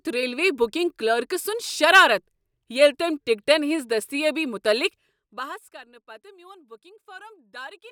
railway booking clerk سنٛد شرارت ییٚلہ تٔمۍ ٹکٹن ہنٛز دٔستیٲبی متعلق بحث کرنہٕ پتہٕ میون بکنگ فارم دار